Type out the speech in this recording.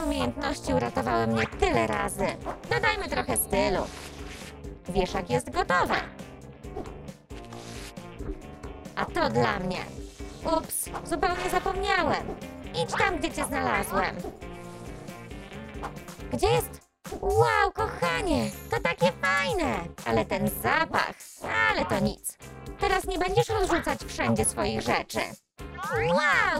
umiejętności uratowały mnie tyle razy. Dodajmy trochę stylu. Wieszak jest gotowy. A to dla mnie. Ups, zupełnie zapomniałem. Idź tam, gdzie cię znalazłem. Gdzie jest Wow, kochanie, to takie fajne! Ale ten zapach, ale to nic. Teraz nie będziesz rozrzucać wszędzie swoich rzeczy. Wow,